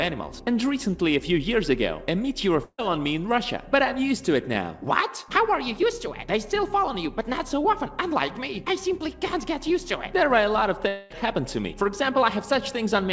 animals. And recently, a few years ago, a meteor fell on me in Russia, but I'm used to it now. What? How are you used to it? I still fall on you, but not so often, unlike me. I simply can't get used to it. There are a lot of things happen to me. For example, I have such things on me